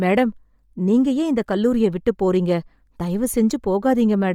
Madam, நீங்க ஏன் இந்த கல்லூரியை விட்டு போறீங்க? தயவுசெஞ்சு போகாதீங்க